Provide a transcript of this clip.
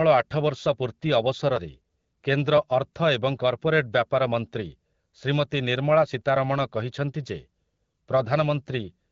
ଆଠବର୍ଷ ପୂର୍ତ୍ତି ଅବସରରେ କେନ୍ଦ୍ର ଅର୍ଥ ଏବଂ କର୍ପୋରେଟ୍‌ ବ୍ୟାପାର ମନ୍ତ୍ରୀ ଶ୍ରୀମତୀ ନିର୍ମଳା ସୀତାରମଣ କହିଛନ୍ତି ଯେ, ପ୍ରଧାନମନ୍ତ୍ରୀ